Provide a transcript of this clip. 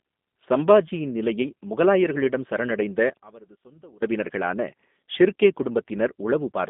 சம்பாஜியின் நிலையை முகலாயர்களிடம் சரணடைந்த அவரது சொந்த உறவினர்களான ஷிர்கே குடும்பத்தினர் உளவு